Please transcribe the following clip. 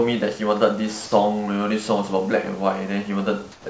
me that he wanted this song you know this song is about black and white and then he wanted that